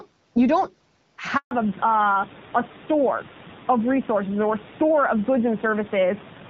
you don't have a uh, a store of resources or a store of goods and services